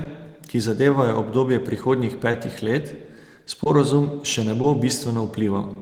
ki zadevajo obdobje prihodnjih petih let, sporazum še ne bo bistveno vplival.